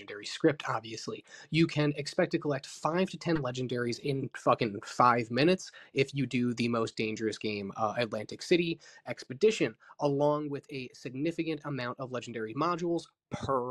legendary script, obviously. You can expect to collect 5 to 10 legendaries in fucking 5 minutes if you do the most dangerous dangerous game uh, Atlantic City Expedition, along with a significant amount of legendary modules per